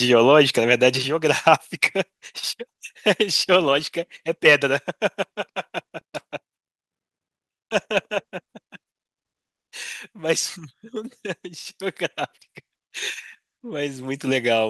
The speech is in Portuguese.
geológica, na verdade é geográfica. Geológica é pedra. Mas geográfica. Mas muito legal,